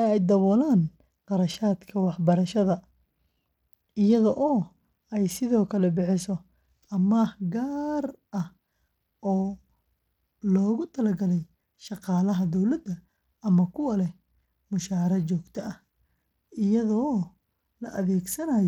daboolaan kharashaadka waxbarasho; iyadoo ay sidoo kale bixiso amaah gaar ah oo loogu talagalay shaqaalaha dowladda ama kuwa leh mushahar joogto ah, iyadoo la adeegsanayo